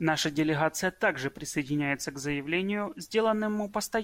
Наша делегация также присоединяется к заявлению, сделанному Постоянным